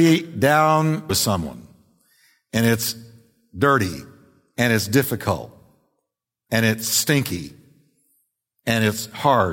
down with someone and it's dirty and it's difficult and it's stinky and it's hard,